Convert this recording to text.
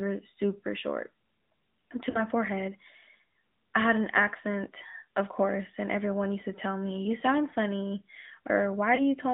were super short to my forehead. I had an accent, of course, and everyone used to tell me, You sound funny, or Why do you talk